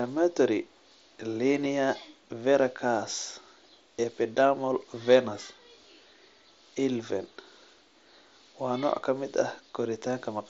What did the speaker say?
Inflammatory linear verrucous epidermal nevus (ILVEN) waa nooc ka mid ah korriinka